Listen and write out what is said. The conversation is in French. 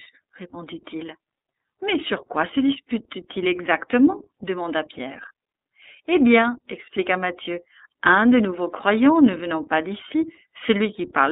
répondit-il. Mais sur quoi se disputent-ils exactement demanda Pierre. Eh bien, expliqua Mathieu, un de nouveaux croyants ne venant pas d'ici, celui qui parle